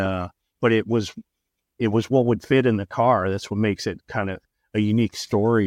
uh, but it was, it was what would fit in the car. That's what makes it kind of a unique story.